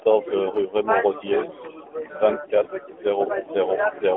rue Raymond Raudier, vingt-quatre, zéro zéro zéro